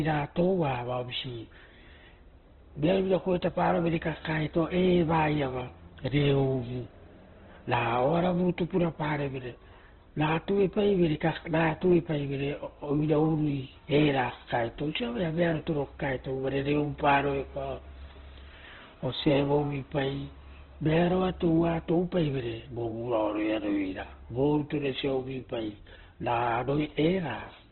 vao touaia visi vearovira koetaparovere kakaeto evaiava reouvu. Ra oaravurutu puraparevere ra rera tuepai vere kakaevure, ra tuepaivere oira urui era kakaeto ra osio purove aveao veava to ro kakaeto vouvare reouvuparoepao uva uvupai vearoa toua toupaivere vo roira varoia totoa voruture osa rarora era